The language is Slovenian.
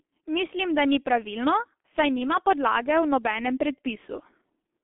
Mislim, da ni pravilno, saj nima podlage v nobenem predpisu.